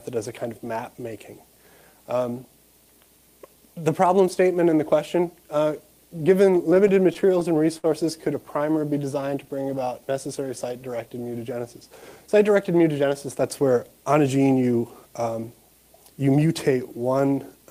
as a kind of map making. Um, the problem statement and the question uh, given limited materials and resources, could a primer be designed to bring about necessary site-directed mutagenesis? Site-directed mutagenesis, that's where on a gene you, um, you mutate one